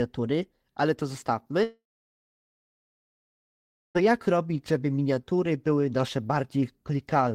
miniatury, ale to zostawmy. jak robić, żeby miniatury były nasze bardziej klikalne?